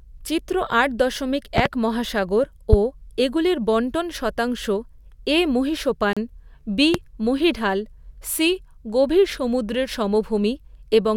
চিত্র আট দশমিক এক মহাসাগর ও এগুলির বন্টন শতাংশ এ মহীসোপান বি মহীঢাল সি গভীর সমুদ্রের সমভূমি এবং